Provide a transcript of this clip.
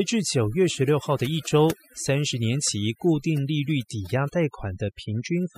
至九月十六号的一周，三十年期固定利率抵押贷款的平均合